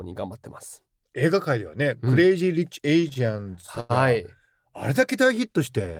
ーに頑張ってます。映画界ではね、うん、クレイジー・リッチ・エイジアンズはいあれだけ大ヒットして